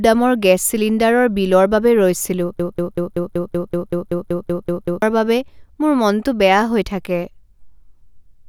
দামৰ গেছ চিলিণ্ডাৰৰ বিলৰ বাবে ৰৈছিলোঁ বাবে মোৰ মনটো বেয়া হৈ থাকে।